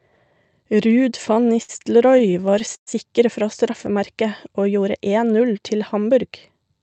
Ruud van Nistelrooy var sikker fra straffemerket og gjorde 1-0 til Hamburg.